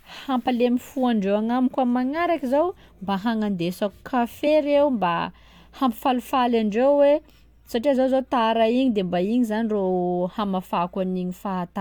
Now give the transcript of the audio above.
hampalemy fo andreo agnamiko amin'ny magnaraky zao mba hagnandesako kafe reo mba hampifalifaly andreo hoe satria zaho zô tara igny de mba igny zany ndro mba hamafako an'igny